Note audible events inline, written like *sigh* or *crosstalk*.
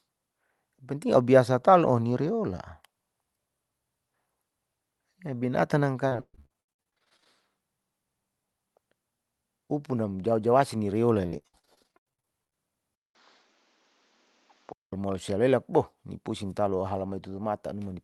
yang penting a'u biasa talo oh ni reola, ya binan nangkan *noise* upunam jau jau asin ni reola le, pokalo mansia lelak ni pusing talo ahalamai tutu mata ni